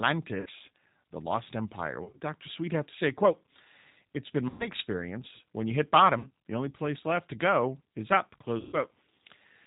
Atlantis The Lost Empire. What did Dr. Sweet have to say? Quote, It's been experience when you hit bottom, the only place left to go is up, close quote.